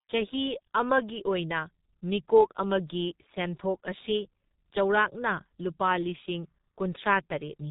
ꯆꯍꯤ ꯑꯃꯒꯤ ꯑꯣꯏꯅ ꯃꯤꯀꯣꯛ ꯑꯃꯒꯤ ꯁꯦꯟꯊꯣꯛ ꯑꯁꯤ ꯆꯥꯎꯔꯥꯛꯅ ꯂꯨꯄꯥ ꯂꯤꯁꯤꯡ ꯀꯨꯟꯊ꯭ꯔꯥ ꯇꯔꯦꯠꯅꯤ꯫